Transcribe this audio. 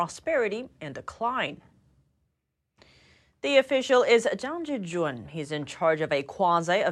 prosperity and decline. The official is Zhang Zhijun. He's in charge of a quasi